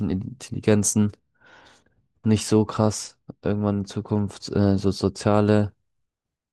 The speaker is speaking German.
Intelligenzen nicht so krass irgendwann in Zukunft äh, so soziale